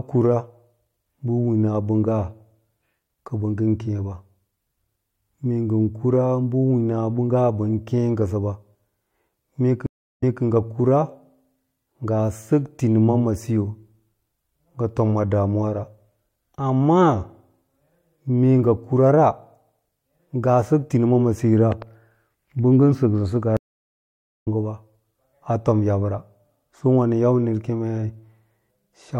kura bɚ wina bɚngga kɚ bɚn kêêba. Mee ngɚn kura bɚ winabɚngga ɓɚn kêê ngɚsɚba, mee kɚ ngɚ kwa ngaa sɚk tinima ma siyo, ngɚ tom ma ɗamuwa ra, amma mee ngɚ kurara, ngaa sɚk tinima a sora bɚ ngɚn sɚksɚnsɚk a wààgoɓa a tom yabra pɚ wàn nɚn yau nɚ kemei